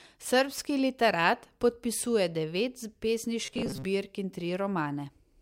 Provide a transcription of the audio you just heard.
Srbski literat podpisuje devet pesniških zbirk in tri romane.